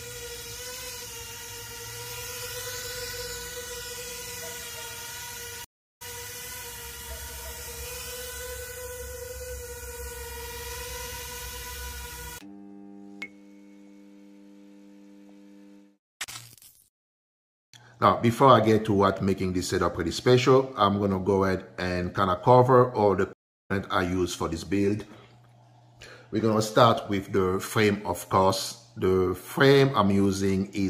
Now, before I get to what making this setup pretty special, I'm gonna go ahead and kind of cover all the component I use for this build. We're gonna start with the frame, of course. The frame I'm using is